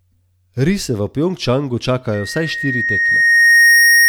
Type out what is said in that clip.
Rise v Pjongčangu čakajo vsaj štiri tekme.